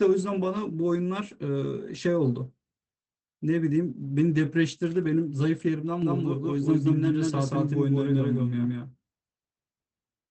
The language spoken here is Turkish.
o yüzden bana bu oyunlar e, şey oldu. Ne bileyim beni depreştirdi. Benim zayıf yerimden vurdu. O yüzden binlerce saatimi bu oyunlara gömdüm ya.